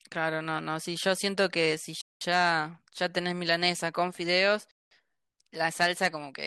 claro, no, no. Si yo siento que si ya, ya tenés milanesa con fideos, la salsa como